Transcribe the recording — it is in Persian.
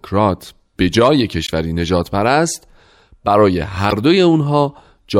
دموکرات به جای کشوری نجات پرست برای هر دوی اونها